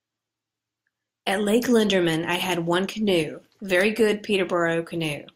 At Lake Linderman I had one canoe, very good Peterborough canoe.